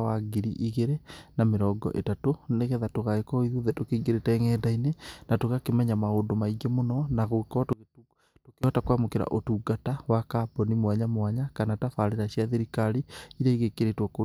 wa ngiri igĩrĩ na mirongo ĩtatũ, nĩ getha tũgagĩkorwo ithuothe tũkĩingĩrĩte nenda-inĩ, na tũgakĩmenya maũndũ maingĩ mũno, na gũkorwo tũkĩhota kũamũkĩra ũtungata wa kambuni mwanya mwanya, kana tabarĩra cia thirikari iria ĩgĩkĩrĩtwo kũnda